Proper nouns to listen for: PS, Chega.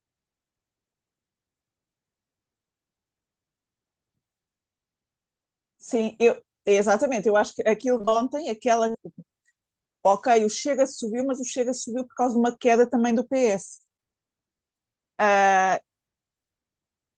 Sim, eu, exatamente. Eu acho que aquilo de ontem, aquela. Ok, o Chega subiu, mas o Chega subiu por causa de uma queda também do PS. Ah,